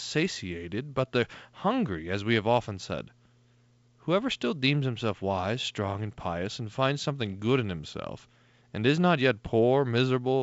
satiated, but the hungry, as we have often said. Whoever still deems himself wise, strong, and pious, and finds something good in himself, and is not yet poor, miserable,